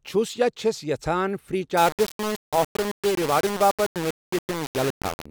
چھَُس چھَس یژھان فرٛیی چارجس منٛز آفرَن تہٕ ریوارڑَن باپتھ نوٹفکیشن یَلٔۍ تھاوُن.